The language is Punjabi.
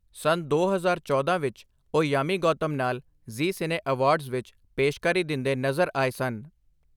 ਸੰਨ ਦੋ ਹਜ਼ਾਰ ਚੌਦਾਂ ਵਿੱਚ ਉਹ ਯਾਮੀ ਗੌਤਮ ਨਾਲ ਜ਼ੀ ਸਿਨੇ ਐਵਾਰਡਜ਼ ਵਿੱਚ ਪੇਸ਼ਕਾਰੀ ਦਿੰਦੇ ਨਜ਼ਰ ਆਏ ਸਨ।